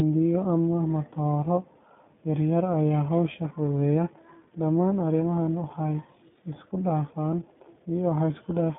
mindiyo ama matooro yar yar ayaa hawsha fududeeya. Dhamaan arrimahan waxay isku dhafan yihiin